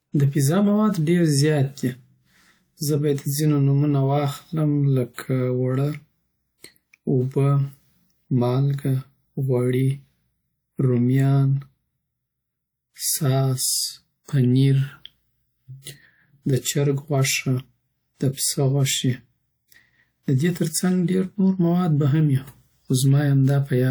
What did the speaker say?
دپیزا مواد ډير زیات دی زه به یی دځینو نومونه واخلم لکه وړه، اوبه، مالګه، غوړی، رومیان ساس، پنیر دچرګ غوښی، دپسه غوښی ددی ترڅنګ ډیر نور مواد به هم یی خو زما همدا په